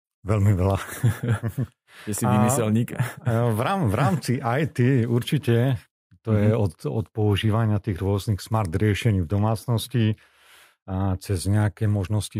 Veľmi veľa. Je si vymyselník. E, v, rám, v rámci IT určite, to je mhm. od, od používania tých rôznych smart riešení v domácnosti a cez nejaké možnosti